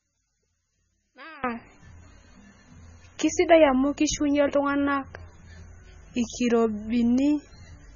naa kisidai ami kishunyie iltung'anak ilkirobini,